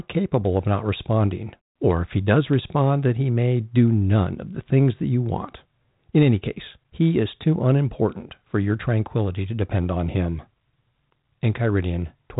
capable of not responding, or if he does respond, that he may do none of the things that you want. In any case, he is too unimportant for your tranquility to depend on him. In Enchiridion